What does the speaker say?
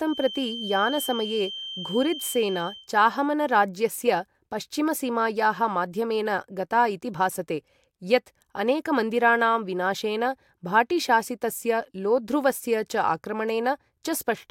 प्रति यानसमये, घुरिद् सेना चाहमनराज्यस्य पश्चिमसीमायाः माध्यमेन गता इति भासते, यत् अनेकमन्दिराणां विनाशेन, भाटीशासितस्य लोध्रुवस्य च आक्रमणेन च स्पष्टम्